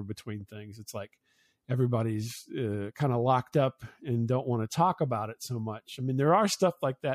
between things. It's like everybody's uh, kind of locked up and don't want to talk about it so much. I mean, there are stuff like that